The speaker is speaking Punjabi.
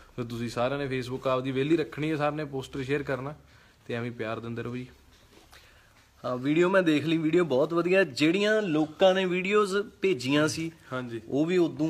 ਸੋ ਤੁਸੀਂ ਸਾਰਿਆਂ ਨੇ ਫੇਸਬੁੱਕ ਆਪ ਦੀ ਵੇਲੀ ਰੱਖਣੀ ਹੈ ਸਾਰਿਆਂ ਨੇ ਪੋਸਟਰ ਸ਼ੇਅਰ ਕਰਨਾ ਤੇ ਐਵੇਂ ਪਿਆਰ ਦਿੰਦੇ ਰਹੋ ਜੀ ਹਾਂ ਵੀਡੀਓ ਮੈਂ ਦੇਖ ਲਈ ਵੀਡੀਓ ਬਹੁਤ ਵਧੀਆ ਜਿਹੜੀਆਂ ਲੋਕਾਂ ਨੇ ਵੀਡੀਓਜ਼ ਭੇਜੀਆਂ ਸੀ ਹਾਂਜੀ ਉਹ ਵੀ ਉਦੋਂ